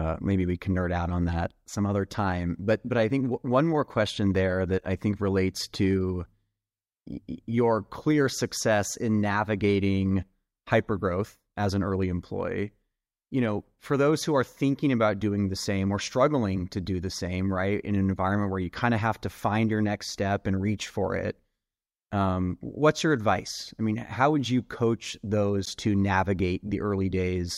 Uh, maybe we can nerd out on that some other time. But but I think w- one more question there that I think relates to your clear success in navigating hypergrowth as an early employee. You know, for those who are thinking about doing the same or struggling to do the same, right, in an environment where you kind of have to find your next step and reach for it um, what's your advice? I mean, how would you coach those to navigate the early days